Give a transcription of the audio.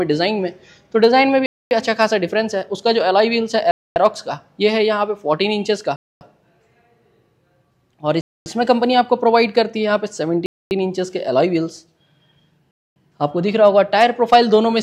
में डिज़ाइन में तो डिज़ाइन में भी अच्छा खासा डिफरेंस है उसका जो एलाई व्हील्स है एरोक्स का ये है यहाँ पे फोर्टीन इंचज़ का और इसमें कंपनी आपको प्रोवाइड करती है यहाँ पे 17 इंचेस के एलॉय व्हील्स आपको दिख रहा होगा टायर प्रोफाइल दोनों में